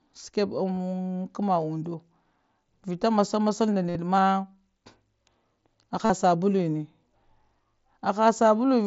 shakabe ankama undu vita masamasallo ndane ma haha sabuluni aha sabulu